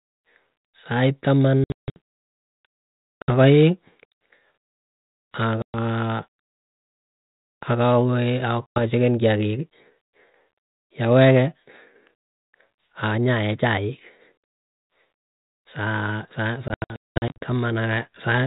sait taman ak aeng akawe akachecken kiagik. Yawege anyae chaik, sait taman ak